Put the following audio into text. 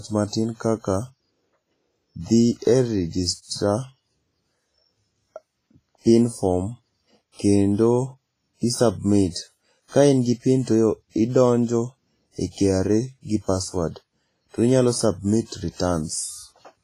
matin kaka dhi e registra, inform kendo i submit. Ka in gi pin to idonjo e KRA gi password to inyalo submit returns